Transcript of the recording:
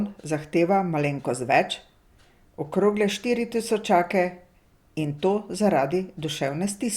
zahteva malenkost več, okrogle štiri tisočake, in to zaradi duševne